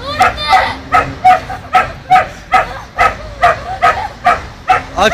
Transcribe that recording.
Aç